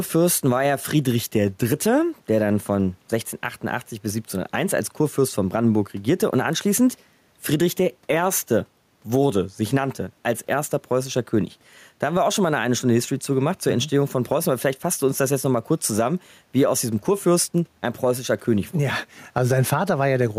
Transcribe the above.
Kurfürsten war ja Friedrich III., der dann von 1688 bis 1701 als Kurfürst von Brandenburg regierte und anschließend Friedrich I., wurde, sich nannte, als erster preußischer König. Da haben wir auch schon mal eine eine Stunde History zugemacht zur mhm. Entstehung von Preußen, aber vielleicht fasst du uns das jetzt nochmal kurz zusammen, wie aus diesem Kurfürsten ein preußischer König wurde. Ja, also sein Vater war ja der